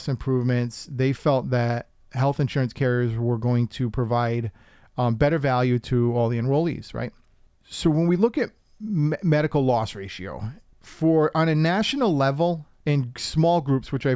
improvements, they felt that health insurance carriers were going to provide um, better value to all the enrollees, right? So when we look at medical loss ratio, for on a national level, in small groups, which I've